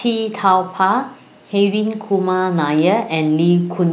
Tee Tua Ba Hri Kumar Nair and Lee Khoon